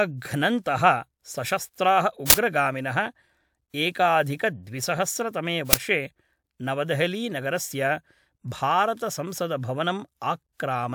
घ्नन्तः सशस्त्राः उग्रगामिनः एकाधिकद्विसहस्रतमे वर्षे नवदेहलीनगरस्य भारतसंसदभवनम् आक्रामन्।